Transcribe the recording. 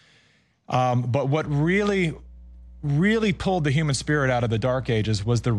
Um, but what really, really pulled the human spirit out of the Dark Ages was the